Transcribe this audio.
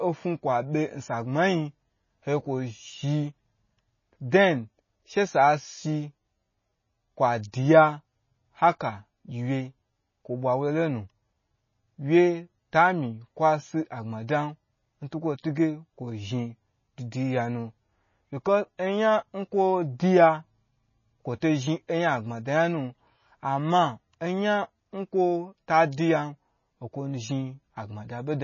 bu kwa di ya a ka gyiwye kwo bwa wulo nu ntukwo tu ge kwo zhin duduyi yanu be cos oyan kwo duya kwo to zhi oga agbma da nyanu ama oyan nkwo tadaya nkwo nuzhin agbma da boda,